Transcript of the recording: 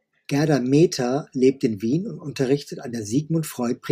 Gerda Mehta lebt in Wien und unterrichtet an der Sigmund Freud